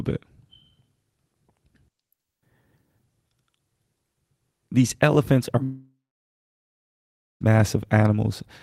bit. These elephants are massive animals,